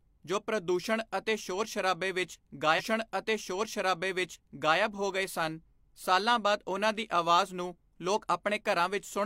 ਜੋ ਪ੍ਰਦੂਸ਼ਣ ਅਤੇ ਸ਼ੋਰ ਸ਼ਰਾਬੇ ਵਿੱਚ ਗਾਇਬ ਹੋ ਗਏ ਸਨ, ਸਾਲਾਂ ਬਾਅਦ ਉਨ੍ਹਾਂ ਦੀ ਆਵਾਜ਼ ਨੂੰ ਲੋਕ ਆਪਣੇ ਘਰਾਂ ਵਿੱਚ ਸੁਣ